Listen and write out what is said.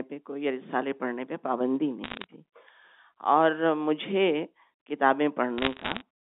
पे कोई या रिसाले पढ़ने पे पाबंदी नहीं थी और मुझे किताबें पढ़ने का